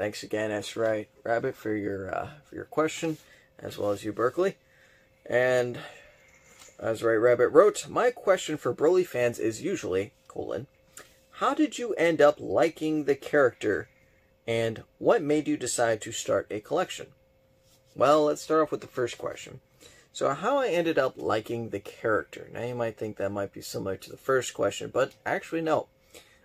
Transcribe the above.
Thanks again, Azurite Rabbit, for your uh, for your question, as well as you, Berkeley. And Azurite Rabbit wrote, My question for Broly fans is usually, colon, how did you end up liking the character, and what made you decide to start a collection? Well, let's start off with the first question. So how I ended up liking the character. Now you might think that might be similar to the first question, but actually no.